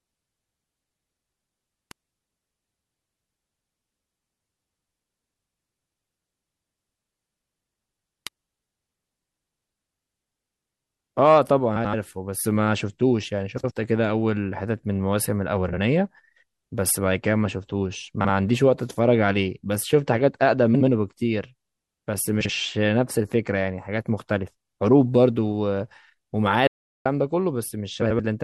اه طبعا عارفه بس ما شفتوش يعني شفت كده اول حتت من المواسم الاولانيه بس بعد كده ما شفتوش ما عنديش وقت اتفرج عليه بس شفت حاجات اقدم منه بكتير بس مش نفس الفكره يعني حاجات مختلفه حروب برضو و- ومعارك والكلام ده كله بس مش شبه اللي انت